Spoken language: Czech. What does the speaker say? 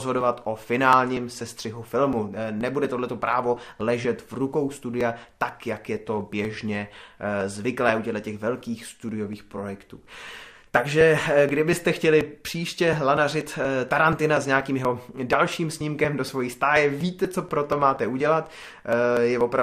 rozhodovat o finálním sestřihu filmu. Eh, nebude tohleto právo ležet v rukou studia tak, jak je to běžně eh, zvyklé u těchto těch velkých studiových projektů. Takže eh, kdybyste chtěli příště lanařit eh, Tarantina s nějakým jeho dalším snímkem do svojí stáje, víte, co pro to máte udělat. Eh, je opravdu